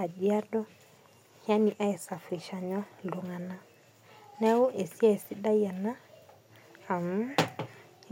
Kajiado, yani ai safirisha nyoo, iltung'anak. Neeku esiai sidai ena, amu